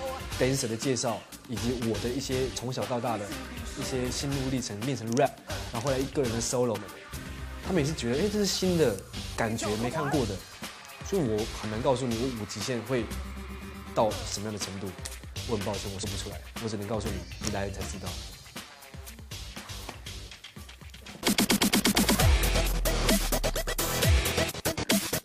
dancer 的介绍，以及我的一些从小到大的一些心路历程变成 rap。然后后来一个人的 solo 么的，他们也是觉得，哎，这是新的感觉，没看过的，所以我很难告诉你我五级线会到什么样的程度。我很抱歉，我说不出来，我只能告诉你，你来了才知道。